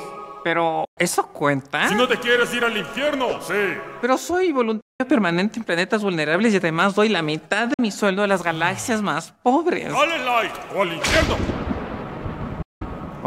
Pero, ¿eso cuenta? Si no te quieres ir al infierno, sí. Pero soy voluntario permanente en planetas vulnerables y además doy la mitad de mi sueldo a las galaxias más pobres. ¡Dale like o al infierno!